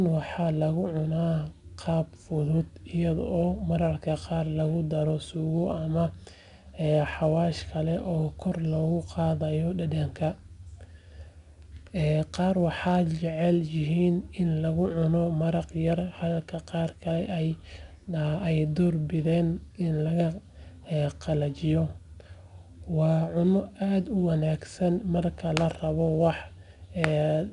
waxaa lagu cunaa qaab fudud iyadoo mararka qaar lagu daro suugo ama xawaash kale oo kor loogu qaado dhadhanka. Qaar waxay jecel yihiin in lagu cuno maraq yar halka qaar kalena ay door bidaan in la qalajiyo. Waa cunno aad u wanaagsan marka la rabo wax